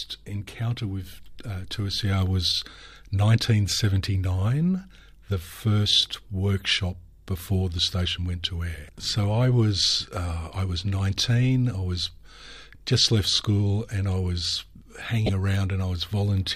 encounter with uh, 2 was 1979, the first workshop before the station went to air. So I was uh, I was 19. I was just left school, and I was hanging around, and I was volunteering